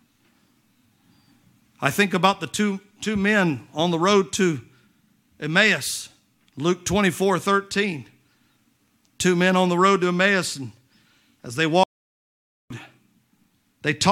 I think about the two, two men on the road to Emmaus, Luke 24 13. Two men on the road to Emmaus, and as they walked they